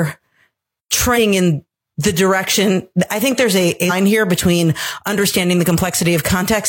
trending in the direction. I think there's a, a line here between understanding the complexity of context